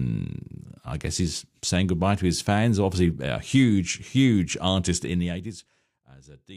Um, I guess he's saying goodbye to his fans. Obviously, a huge, huge artist in the 80s as a